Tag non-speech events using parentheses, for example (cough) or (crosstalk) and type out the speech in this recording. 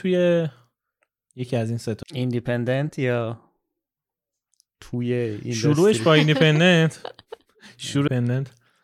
توی یکی از این ستا ایندیپندنت یا توی شروعش با ایندیپندنت (laughs) شروعش ایندیپندنت